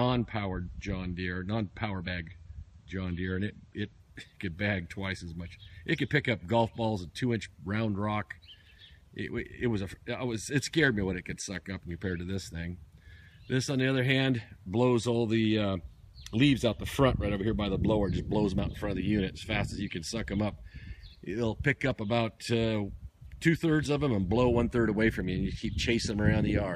non-powered John Deere, non-power bag John Deere, and it, it could bag twice as much. It could pick up golf balls and two-inch round rock, it, it was a it was it scared me what it could suck up compared to this thing. This on the other hand blows all the uh, leaves out the front right over here by the blower just blows them out in front of the unit as fast as you can suck them up. It'll pick up about uh, two-thirds of them and blow one-third away from you and you keep chasing them around the yard.